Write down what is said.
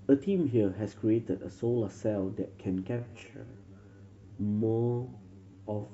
a team here has created a solar cell that can capture more of